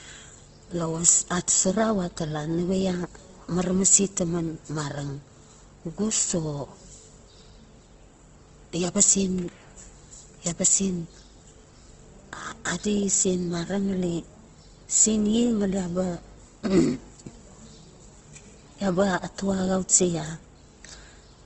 Lowas achuchura a we atala, nawe ya maramase taman mareng xus o ya ba sen ya ba sen adi sen mareng ngali sen ye ngali ya ba ya ba atoa axauchi ya?